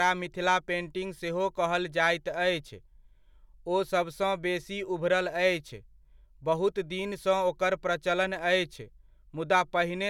Mithila painting सेहो कहल जाइत अछि, ओ सभसँ बेसी उभरल अछि। बहुत दिनसँ ओकर प्रचलन अछि, मुदा पहिने